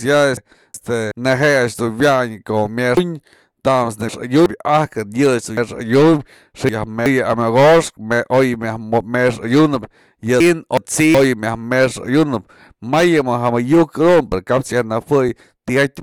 ya este pues neje'e a'ax dun wyan ko a'ax dun myexë adyun, tamët's neybë yë ajkën, yë a'ax dun yaj mexë adyum, xi'i yë amyokoxkë oy yë myaj mexë adyunëp, yë t'si'in yë myaj mexë adyunëp, may ja mëjk yu'uk jadun pero kaps yaj nëjuey ti'i jatyë